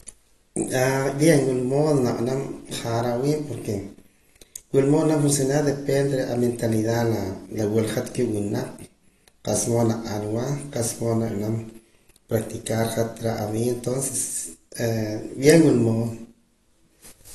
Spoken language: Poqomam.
Bien wila mood na b'anam porque wula mood nrib'anam funcionar depende reh amentalidad la wula hat kiwinaq qa'sa mood na q'arwa qa'sa mood na b'anam practicar hat reh a verso entonces bien wula mood.